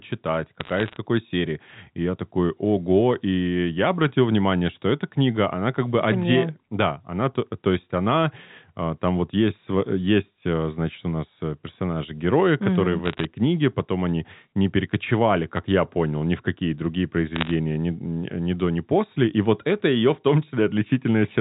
читать, какая из какой серии. И я такой, ого, и я обратил внимание, что эта книга, она как бы отдельно... Да, она, то, то есть она, а, там вот есть, есть, э, значит, у нас персонажи-герои, которые mm в этой книге, потом они не перекочевали, как я понял, ни в какие другие произведения, ни, ни до, ни после. И вот это ее в том числе отличительная черта.